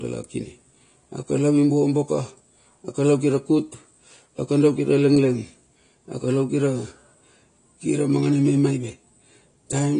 kine. A kalou i bobo ka, a kalou kiri kut, a kalou kira lengleng, a kalou kir. kira amangana me maive, taem